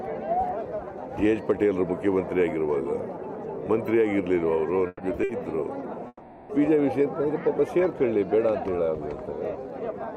G H ಪಟೇಲರು ಮುಖ್ಯಮಂತ್ರಿ ಆಗಿರುವಾಗ ಮಂತ್ರಿಯಾಗಿರಲಿರುವ ಅವರು ನಮ್ಮ ಜೊತೆ ಇದ್ದರು ಬಿ ಜೆ ಪಿ ಸೇರ್ಕೊಂಡ್ರೆ ಪಾಪ ಸೇರ್ಕೊಳ್ಳಿ ಬೇಡ ಅಂತ ಹೇಳಿ